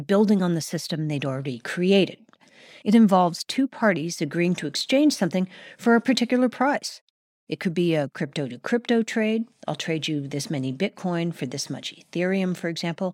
building on the system they'd already created. It involves two parties agreeing to exchange something for a particular price. It could be a crypto to crypto trade. I'll trade you this many Bitcoin for this much Ethereum, for example.